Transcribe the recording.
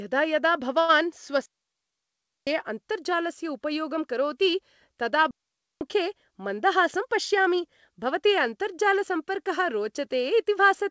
यदा यदा भवान् स्वस्य अन्तर्जालस्य उपयोगं करोति तदा मुखे मन्दहासं पश्यामि, भवते अन्तर्जालसम्पर्कः रोचते इति भासते!